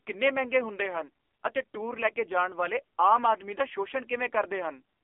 ਕਿੰਨੇ ਮਹਿੰਗੇ ਹੁੰਦੇ ਹਨ ਅਤੇ ਟੂਰ ਲੈਕੇ ਜਾਣ ਵਾਲੇ ਆਮ ਆਦਮੀ ਦਾ ਸ਼ੋਸ਼ਣ ਕਿਵੇਂ ਕਰਦੇ ਹਨ।